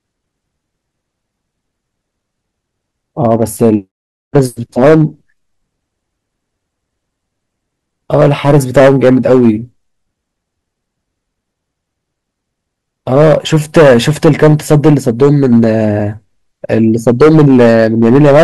آه، بس الحارس بتاعهم اه الحارس بتاعهم جامد قوي اه شفت شفت الكام تصدي اللي صدهم من آه، اللي صدهم من من يمين لمال